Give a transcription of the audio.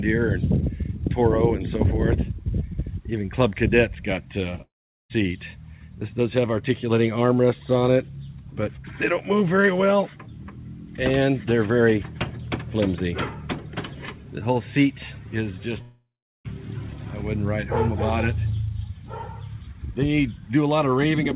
Deere and Toro and so forth. Even Cub Cadet's got uh, seat. This does have articulating armrests on it, but they don't move very well and they're very flimsy. The whole seat is just I wouldn't write home about it. They do a lot of raving